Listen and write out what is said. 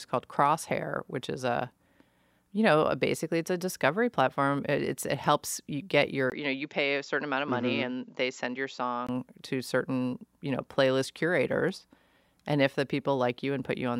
called Crosshair, which is a you know, basically it's a discovery platform. It, it's it helps you get your, you know, you pay a certain amount of money mm-hmm. and they send your song to certain, you know, playlist curators. And if the people like you and put you on